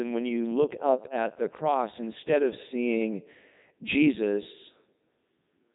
And when you look up at the cross, instead of seeing Jesus